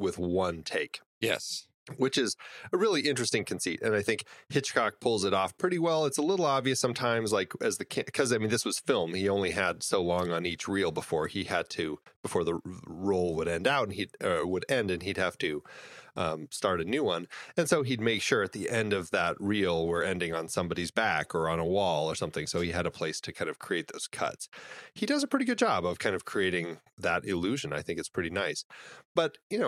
with one take. Yes. Which is a really interesting conceit, and I think Hitchcock pulls it off pretty well. It's a little obvious sometimes, like as the because I mean this was film; he only had so long on each reel before he had to before the roll would end out and he uh, would end, and he'd have to um, start a new one. And so he'd make sure at the end of that reel, we're ending on somebody's back or on a wall or something. So he had a place to kind of create those cuts. He does a pretty good job of kind of creating that illusion. I think it's pretty nice. But, you